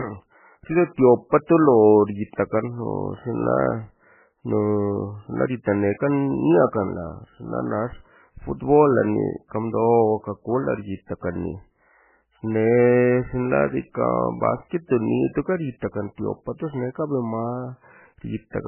tira tio to lo tio kanox na no xnaꞌ diitan nietan niakan la xnaꞌ nax futbola nie kandoka kola rietaka nin xṉe xinla kadika balltikani toka bitan ka nioxa pata nioza ka bin mal ita ka